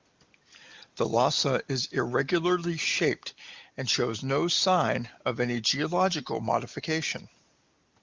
Thalassa is irregularly shaped and shows no sign of any geological modification.